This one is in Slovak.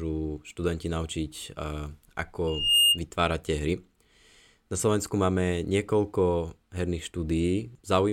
môžu študenti naučiť, e, ako vytvárať tie hry. Na Slovensku máme niekoľko herných štúdií. Zaujímaš